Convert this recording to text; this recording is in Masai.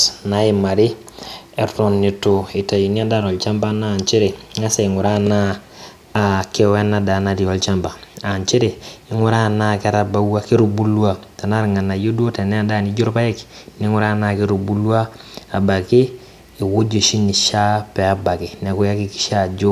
naimari eton etu itayuni edaa tolchamba naa ichere kangas aiguraa enaa keo enadaa natii olchamba tenaa ilnganyio ning'uraa enaa ketubulua abaiki eweji oshi nishaa pee ebaki eweji